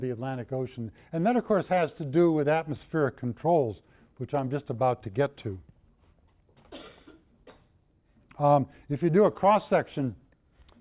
the Atlantic Ocean. And that, of course, has to do with atmospheric controls, which I'm just about to get to. Um, if you do a cross section,